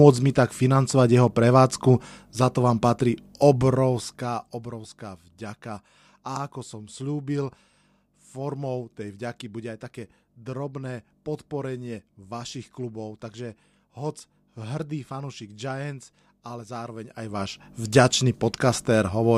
mi tak financovať jeho prevádzku. Za to vám patrí obrovská, obrovská vďaka. A ako som slúbil, formou tej vďaky bude aj také drobné podporenie vašich klubov. Takže hoc hrdý fanušik Giants, ale zároveň aj váš vďačný podcaster, hovorím,